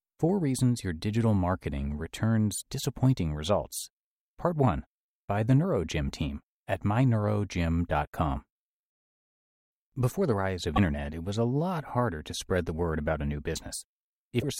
Four reasons your digital marketing returns disappointing results. Part 1 by the NeuroGym team at myneurogym.com. Before the rise of internet, it was a lot harder to spread the word about a new business. If were